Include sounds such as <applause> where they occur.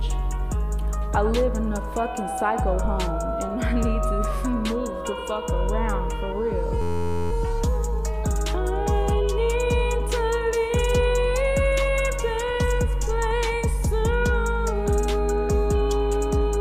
bitch. I live in a fucking psycho home and I need to <laughs> move the fuck around